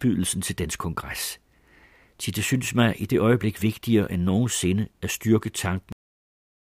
indbydelsen til dens kongres. Til det synes mig i det øjeblik vigtigere end nogensinde at styrke tanken